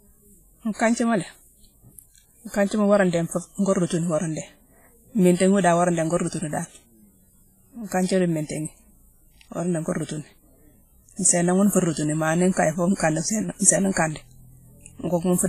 Nkanji ma lé; nkanjima wora ndééne nfuu-ngo rootuni wora ndéé. Mmintéghima dan woré ndééne ngo rootuni dan. Nkanji di mmintéghi wora ndééne ngo rootuni. Sééna ghune nfuu rootuni, maa nii nkaye foo nkandi nsééna nsééna nkandi, nguckma nfuu